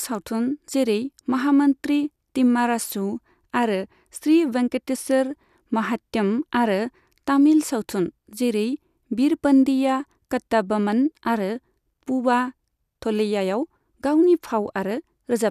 सावथुन जेरै महामन्त्री तिम्मारासु आरो श्री वेंकटेश्वर महात्यम आरो तामिल सावथुन जेरै वीरपन्डिया कट्टाब'म्मन आरो पूवा थलैयाआव गावनि फाव आरो